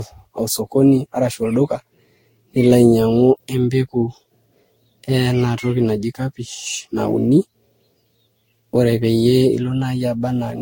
osokoni arashu olduka nilo ainyiang'u empeku ena toki naji kapsish nauni ore peyie ilo naai aba enaa